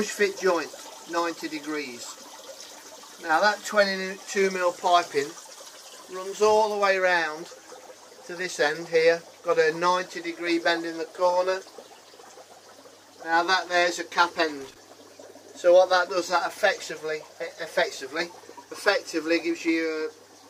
push fit joint 90 degrees now that 22 mil piping runs all the way around to this end here got a 90 degree bend in the corner now that there's a cap end so what that does that effectively effectively effectively gives you